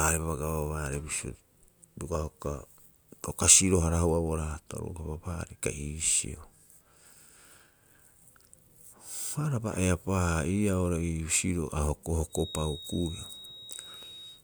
haarebaa gavamant bisio, bioga uka, ta uka siro- harahua bo raata'oro gavamant kai iisio. Eiparaba eapaa- haa'iiaa oo'ore ii husiroo a hokohoko'upa hukuia.